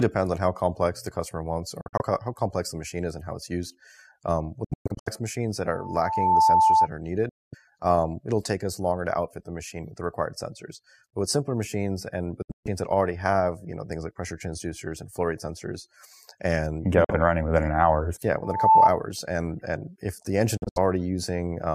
depends on how complex the customer wants or how co- how complex the machine is and how it's used. Um, with the more complex machines that are lacking the sensors that are needed, um, it'll take us longer to outfit the machine with the required sensors. But with simpler machines and with machines that already have, you know, things like pressure transducers and flow rate sensors, and get you know, up and running within an hour. Yeah, within a couple hours. And and if the engine is already using,